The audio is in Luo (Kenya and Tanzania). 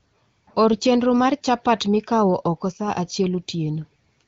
Or chenro mar chapat mikawo oko saa achiel otieno